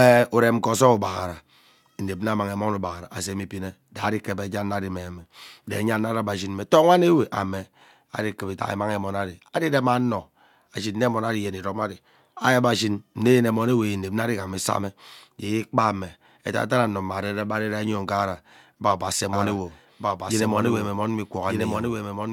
mme urem ghe ozoi inep mme emone ugbaghara azem ibine sari ikep enya ano ari meme see enya ano ari ashin mme. Too wani ewe ame ari ikura idan imang emonari ari irem ano yene amonari iromavi agbe ashin nyene amone inep mme ari ghani saame ikpame edaide ano mme be aree rei nyo ughara ebe avum asaa emonewe yene emonwe mme emonwe ikwuhi eneyeh.